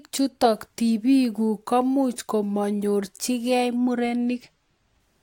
chutok tibik guk komuch komakonyorchikeimurenik.